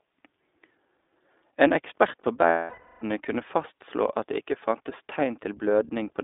En ekspert på kunne fastslå at det ikke fantes tegn til blødning på